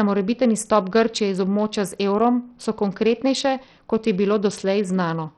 na morebiten izstop Grčije iz območja z evrom so konkretnejše, kot je bilo doslej znano.